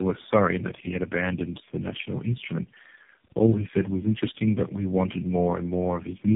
were sorry that he had abandoned the national instrument. All he said was interesting, but we wanted more and more of his